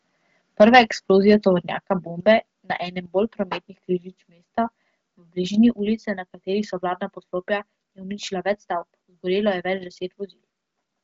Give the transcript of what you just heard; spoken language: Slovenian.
Prva eksplozija tovornjaka bombe na enem bolj prometnih križišč mesta, v bližini ulice, na kateri so vladna poslopja, je uničila več stavb, zagorelo je več deset vozil.